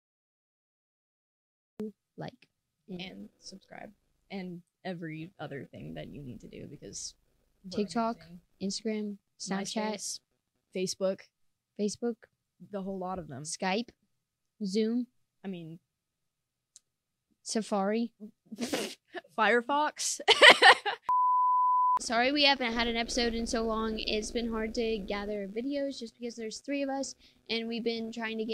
you like and subscribe and every other thing that you need to do because TikTok, amazing. Instagram, Snapchat, Facebook, Facebook, the whole lot of them, Skype, Zoom. I mean, Safari, Firefox. Sorry we haven't had an episode in so long. It's been hard to gather videos just because there's three of us and we've been trying to